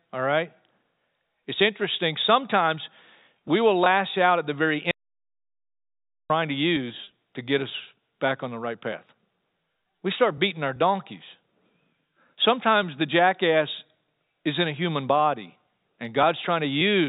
all right? It's interesting. Sometimes we will lash out at the very trying to use to get us back on the right path. We start beating our donkeys. Sometimes the jackass is in a human body, and God's trying to use